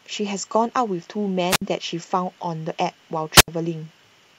she has gone out with two men that she found on the app while travelling